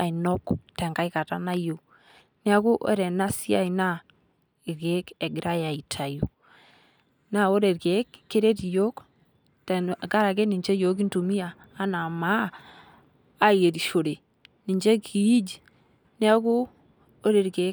ainok tenkae kata nayeu. Neeku ore ena siai irkeek egira aitayu. Naa ore irkeek keret iyiok tenkaraki ninche iyiok kintumia anaa maa ayierishore ninche kiij neeku ore ikeek